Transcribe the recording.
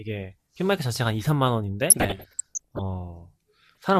이게 퀸마이크 자체가 한 2, 3만 원인데 네. 어 사람